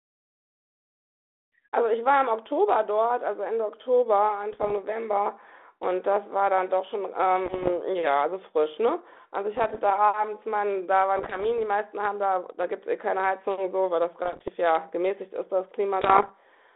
Also ich war im Oktober dort, also Ende Oktober, Anfang November und das war dann doch schon, ähm, ja, also frisch, ne? Also ich hatte da abends meinen, da war ein Kamin, die meisten haben da, da gibt's eh keine Heizung und so, weil das relativ ja gemäßigt ist, das Klima da.